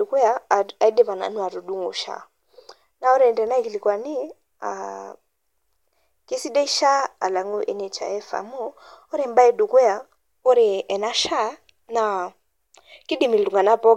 edukuya aidipa nanu atudungo sha ore embae edukuya kesidai sha alangu nhif ore embae edukuya ore enashaa na kidim ltunganak